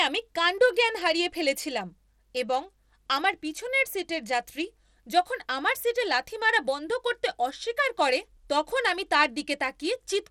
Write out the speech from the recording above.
আমি কাণ্ডজ্ঞান হারিয়ে ফেলেছিলাম এবং আমার পিছনের সিটের যাত্রী যখন আমার সিটে লাথি মারা বন্ধ করতে অস্বীকার করে তখন আমি তার দিকে তাকিয়ে চিৎকার